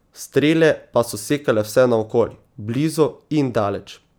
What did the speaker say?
Strele pa so sekale vse naokoli, blizu in daleč.